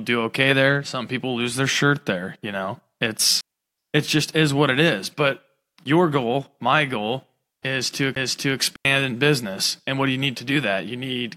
do okay there, some people lose their shirt there, you know. It's it just is what it is. But your goal, my goal is to expand in business. And what do you need to do that? You need